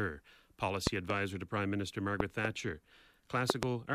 policy advisor to Prime Minister Margaret Thatcher, classical